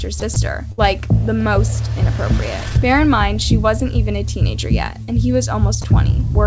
sister, like the most inappropriate. Bear in mind, she wasn't even a teenager yet, and he was almost 20,